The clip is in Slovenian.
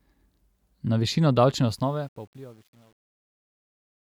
Na višino davčne osnove pa vpliva višina odhodkov.